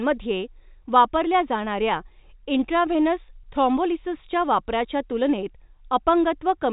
लोकांमध्ये वापरल्या जाणाऱ्या इंट्राव्हेनस थ्रॉम्बोलिसिसच्या वापराच्या तुलनेत अपंगत्व कमी